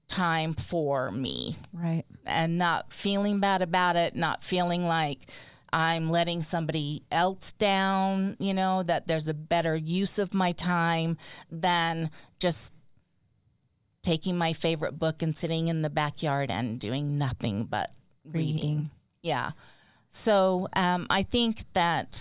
time for me. Right. And not feeling bad about it, not feeling like I'm letting somebody else down, you know, that there's a better use of my time than just taking my favorite book and sitting in the backyard and doing nothing but reading. reading. Yeah. So um, I think that